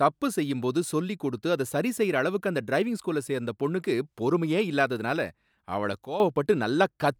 தப்பு செய்யும்போது சொல்லி கொடுத்து அத சரிசெய்யற அளவுக்கு அந்த ட்ரிவிங் ஸ்கூல சேர்ந்த பொண்ணுக்கு பொறுமையே இல்லாததுனால அவள கோவப்பட்டு நல்லா